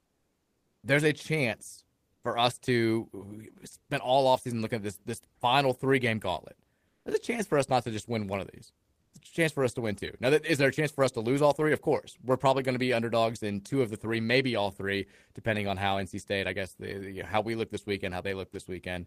there's a chance for us to spend all offseason looking at this this final three game gauntlet. There's a chance for us not to just win one of these. There's a chance for us to win two. Now, is there a chance for us to lose all three? Of course. We're probably going to be underdogs in two of the three, maybe all three, depending on how NC State, I guess, the, the how we look this weekend, how they look this weekend.